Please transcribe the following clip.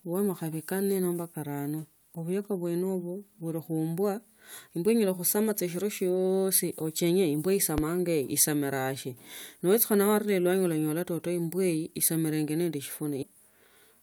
bwakanne nomba korana buyoka bwenebo buli khuimbwa imbwa inyala khusama sa shilo shiosi uchenye imbwa isamanga ino isamanga shi nochikhuna norula elwanyi olanyola toto imbwa hii isamilingo nende shifune